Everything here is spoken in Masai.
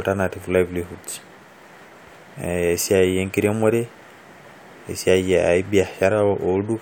kulie daikini, esiai enkiremore, esiaia ooldukai,